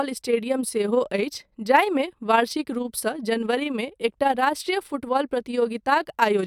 stadium सेहो अछि जाहिमे वार्षिक रूपसँ जनवरीमे एकटा राष्ट्रीय फुटबॉल प्रतियोगिताक आयोजन